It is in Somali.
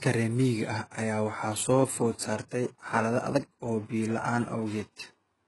reer miyiga ah ayaa waxaa soo food saartay xaalad adag oo biyo la�aan awgeed.